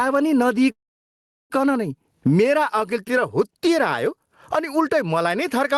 चेताउनी नदिइकन नै मेरा अघिल्तिर हुत्तिएर आयो अनि उल्टै मलाई नै थर्काउँदा